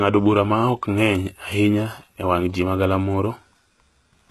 ng’ado bura ma ok ng’eny ahinya e wang’ ji ma galamoro,